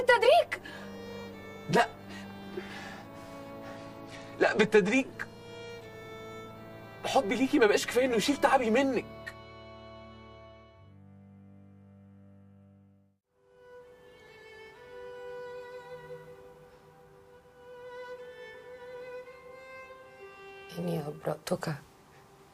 بالتدريج بالتدريج حبي ليكي ما بقاش كفايه انه يشيل تعبي منك إني أبرأتك